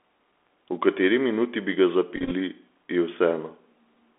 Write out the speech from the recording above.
V kateri minuti bi ga zabili, je vseeno.